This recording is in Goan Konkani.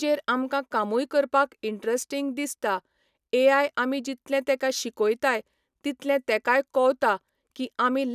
तेजेर आमकांं कामूय करपाक इंटरेस्टींग दिसता ए आय आमी जितलें तेका शिकोयताय तितलें तेकाय कोवता की आमी